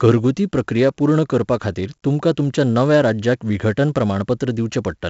घरगुती प्रक्रिया पूर्ण करपाखातीर तुमकां तुमच्या नव्या राज्याक विघटन प्रमाणपत्र दिवचें पडटलें.